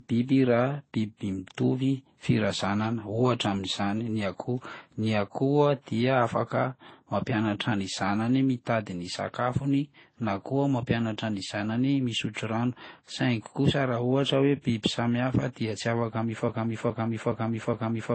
biby raha biby mitovy firazanana, ohatra amin'izany ny akoho, ny akoho dia afaka mampianatra ny zanany mitady ny sakafony na koa mampianatra ny zanany misotro rano saingy kosa raha ohatra hoe biby samy hafa dia tsy afaka